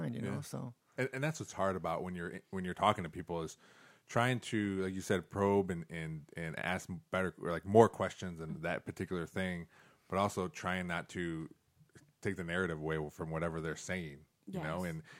you know? Yeah. So, and, and, that's what's hard about when you're, when you're talking to people is trying to, like you said, probe and, and, and ask better or like more questions than that particular thing, but also trying not to take the narrative away from whatever they're saying, you yes. know? And,